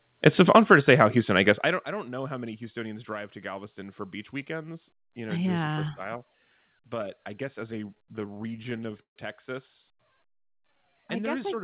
It's unfair to say how Houston. I guess I don't I don't know how many Houstonians drive to Galveston for beach weekends. You know, yeah. for style. But I guess as a the region of Texas, and there is like, sort